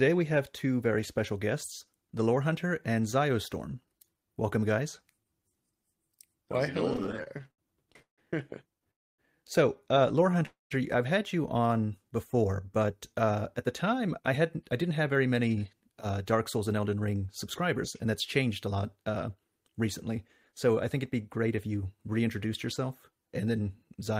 today we have two very special guests, the Lore Hunter and Ziostorm. Welcome, guys. Why, hello there. so, uh, Lore Hunter, I've had you on before, but uh, at the time I had I didn't have very many uh, Dark Souls and Elden Ring subscribers, and that's changed a lot uh, recently. So, I think it'd be great if you reintroduced yourself, and then Zio